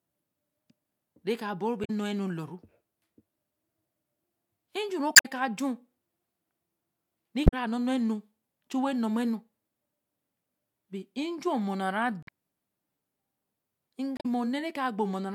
re ke abo ru n̄no yene nu lor ru, nju ru ka ju. re kara nunu nu lor nu ju wen no ma nu, bi nju mur na ra nga fima or ne re ka gbo o mur na